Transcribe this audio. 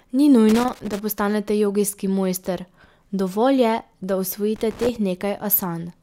Ni nujno, da postanete jogijski mojster, dovolj je, da usvojite teh nekaj asan.